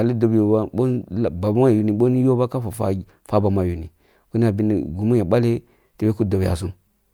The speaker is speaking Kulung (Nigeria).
yo, bo ni yo ba fwa muri nzab gimi mu’nya bali tebeh ki tobya sum.